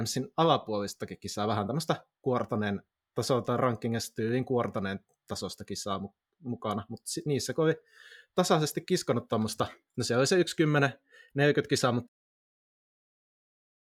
Gamesin alapuolistakin kisaa, vähän tämmöistä kuortanen tasoltaan rankingissa tyyliin kuortaneen tasostakin saa mukana, mutta niissä kun oli tasaisesti kiskonut tuommoista, no se oli se 1 10, 40 kisaa, mutta sanotaan nyt tuommoista 10, 23,